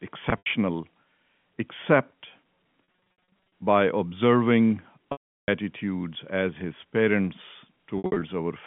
exceptional, except by observing attitudes as his parents towards our